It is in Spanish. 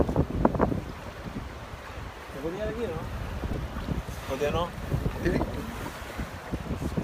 ¿Te ponía ver aquí no? ¿O eh. no? Sí.